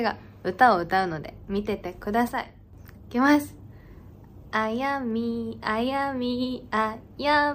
が歌を歌うので、見ててください。いきます。あやみ、あやみ、あや